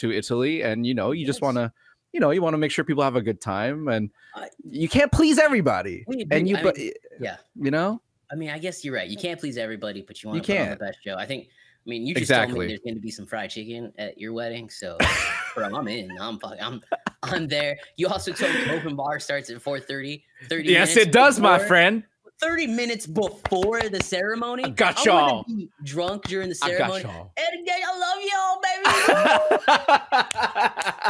to italy and you know you yes. just want to you know you want to make sure people have a good time and you can't please everybody and you I but yeah you know i mean i guess you're right you can't please everybody but you want to put on the best show i think I mean, you just exactly. told me there's going to be some fried chicken at your wedding, so bro, I'm in. I'm fucking. I'm I'm there. You also told me open bar starts at 4:30. 30 yes, it does, before, my friend. 30 minutes before the ceremony. I got y'all. drunk during the ceremony. I got y'all. I love